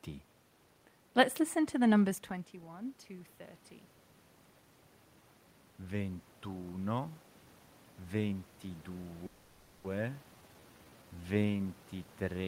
Let's listen to the numbers 21 to 30. Ventuno, ventidue, ventitré,